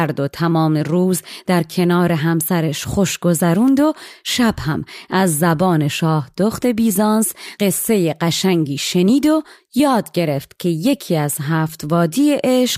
و تمام روز در کنار همسرش خوش گذروند و شب هم از زبان شاه دخت بیزانس قصه قشنگی شنید و یاد گرفت که یکی از هفت وادی عشق